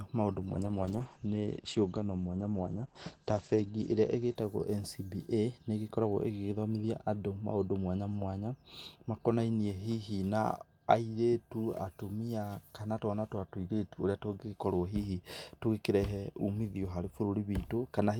maũndũ mwanya mwanya nĩ ciũngano mwanya mwanya ta bengi ĩrĩa igĩtagwo NCBA nĩ ĩgĩkoragwo ĩgĩgĩthomithia andũ maũndũ mwanya mwanya makonainie hihi na airĩtu, atumia kana twana ta tũirĩtu ũrĩa tũngĩkorwo hihi tũgĩkĩrehe ũmithio harĩ bũrũri witũ kana ona